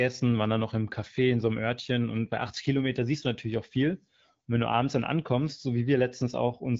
gegessen, waren dann noch im Café in so einem Örtchen und bei 80 Kilometer siehst du natürlich auch viel. Und wenn du abends dann ankommst, so wie wir letztens auch